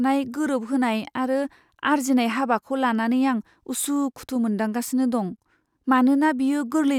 थानाय गोरोबहोनाय आरो आर्जिनाय हाबाखौ लानानै आं उसु खुथु मोनदांगासिनो दं, मानोना बेयो गोरलै